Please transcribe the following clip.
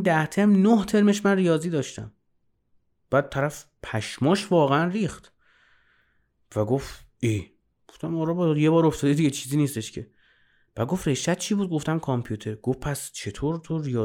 ده ترم نه ترمش من ریاضی داشتم بعد طرف پشماش واقعا ریخت و گفت ای گفتم آره با یه بار افتاده دیگه چیزی نیستش که و گفت رشتت چی بود گفتم کامپیوتر گفت پس چطور تو ریاضی